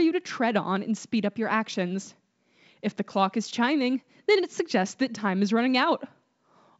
you to tread on and speed up your actions. If the clock is chiming, then it suggests that time is running out.